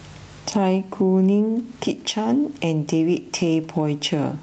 Zai Kuning Kit Chan and David Tay Poey Cher